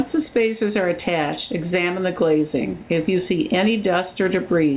the spacers are attached, examine the glazing. If you see any dust or debris,